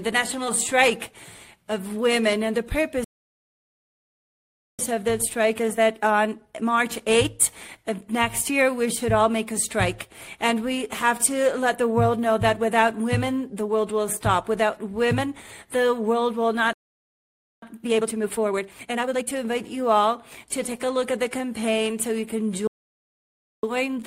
the national strike of women. And the purpose of that strike is that on March 8th of next year, we should all make a strike. And we have to let the world know that without women, the world will stop. Without women, the world will not be able to move forward. And I would like to invite you all to take a look at the campaign so you can join